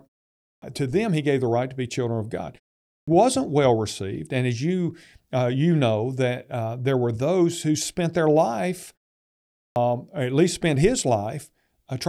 to them he gave the right to be children of God. wasn't well received, and as you uh, you know that uh, there were those who spent their life, um, at least spent his life, uh,